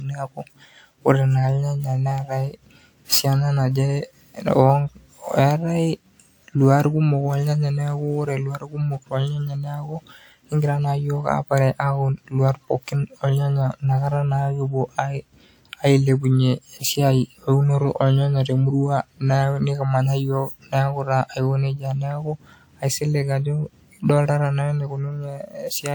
Niaku wore naa irnyanya neetai esiana naje. Eetai iluat kumok ornyanya niaku wore iluat kumok ornyanya niaku kegira naa iyiok ayepare aun iluat pookin ornyanya nakata naa kipuo ailepunye esiai eunoto ornyanya temurua nikimanya iyiok niaku taa aikonejia, niaku aisiling ajo idoltata naa enukununo esiai